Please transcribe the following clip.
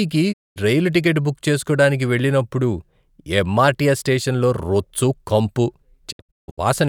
రైలు ticket book చేసుకోడానికి వెళ్ళినప్పుడు MRTS స్టేషన్లో రొచ్చు కంపు, చెత్త వాసనకి